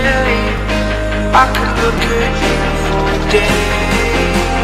took her day.